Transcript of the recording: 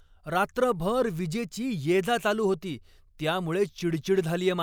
रात्रभर वीजेची ये जा चालू होती त्यामुळे चिडचिड झालीये